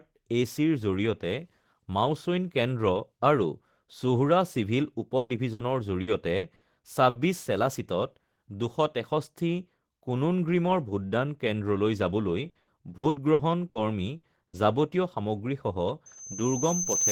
এ চিৰ জৰিয়তে মাওছৈন কেন্দ্ৰ আৰু সোহৰা চিভিল উপ ডিভিজনৰ জৰিয়তে ২৬ শেলা ছিটত ২৬৩ কুনোনগ্ৰিমৰ ভোটদান কেন্দ্ৰলৈ যাবলৈ ভোট গ্ৰহণ কৰ্মী যাবতীয় সামগ্ৰীসহ দুৰ্গম পথেৰে